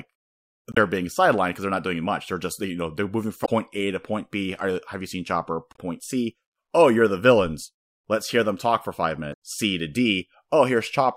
they're being sidelined because they're not doing much. They're just, you know, they're moving from point A to point B. Are, have you seen Chopper? point C. Oh, you're the villains. Let's hear them talk for five minutes. C to D. Oh, here's Chopper.